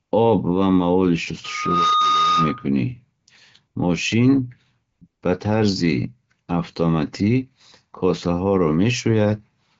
об ва маводи шустушӯро илова мекунӣ. Мошин ба тарзи автаматикӣ косаҳоро мешӯяд